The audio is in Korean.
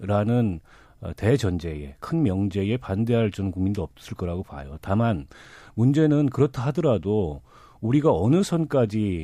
된다라는 어, 대전제에 큰 명제에 반대할 전 국민도 없을 거라고 봐요. 다만 문제는 그렇다 하더라도 우리가 어느 선까지